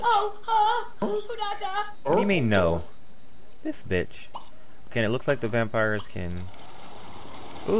Oh, huh, oh, what? what do you mean no? This bitch. Okay, it looks like the vampires can...